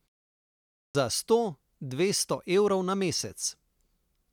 Za sto, dvesto evrov na mesec.